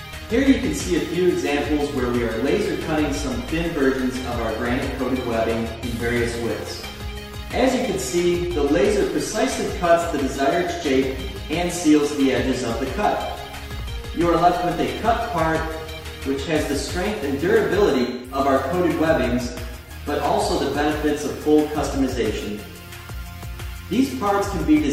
Here you can see a few examples where we are laser cutting some thin versions of our granite coated webbing in various widths. As you can see, the laser precisely cuts the desired shape and seals the edges of the cut. You are left with a cut part which has the strength and durability of our coated webbings, but also the benefits of full customization. These parts can be